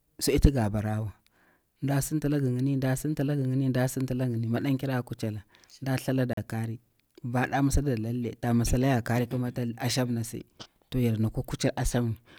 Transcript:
su aɗi ti nga barawa, nda sinta langari madan ker a kucheli nɗa thalada kari, babba ɗa a masalada lalle, nɗa masalaya kari ƙirata ashamni, toh yarna kuchelir